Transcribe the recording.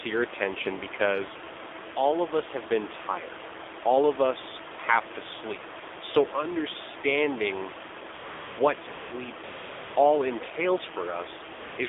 to your attention because all of us have been tired. All of us have to sleep. So understanding what sleep all entails for us is